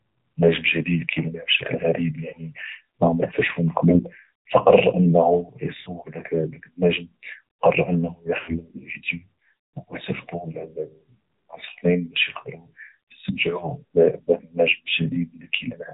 النجم جديد اللي ما اللي ما عمر اكتشفه من قبل فقر انه يصور لك النجم قرري يصور فيديو ويصيفطه الناس اخرين باش يقدروا يستمتعوا بذاك النجم الجديد اللي لبان